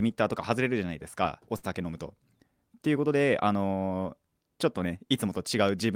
ミッターとか外れるじゃないですかお酒飲むと。っていうことであのー、ちょっとねいつもと違う自